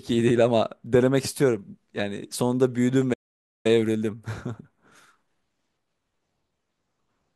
iyi değil ama denemek istiyorum. Yani sonunda büyüdüm ve evrildim.